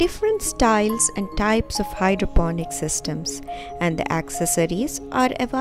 different styles and types of hydroponic systems and the accessories are